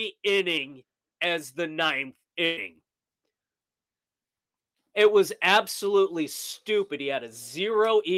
inning as the ninth inning. It was absolutely stupid. He had a zero